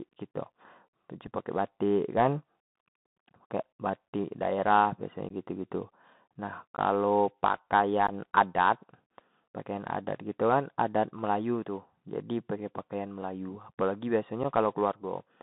gitu, wajib pake batik kan, pake batik daerah gitu kan, nah kalau pakain adat, adat melayu gitu kan jadi pake pakaian melayu, apo lagi biaso nyo kalau keluargo,